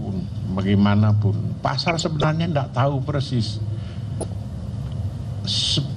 bagaimanapun pasar sebenarnya tidak tahu persis seperti